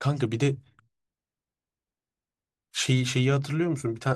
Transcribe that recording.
Kanka bir de şeyi şeyi hatırlıyor musun? Bir tane